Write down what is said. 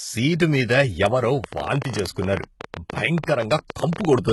Seat మీద ఎవరో వాంతి చేస్కున్నారు, భయంకరంగా కంపు కొడుతోంది.